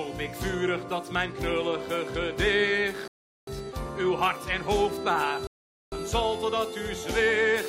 hoop ik vurig dat mijn knullige gedicht uw hart en hoofd behagen zal totdat u zwicht.